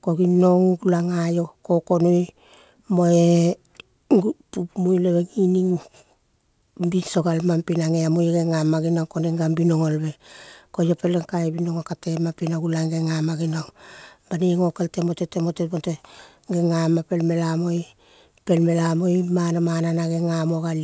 iyo, kokonoi moe pupumoile gining binso gal mam pe na geo moi genga ma geniong ko neng kambinogol ve, ko iyo peleng kaibinogo ka temam pe na gulang gengamageniong bai noi gokel temo te temote genga ma pel mela moe, pel mela moe imana na genga muo gal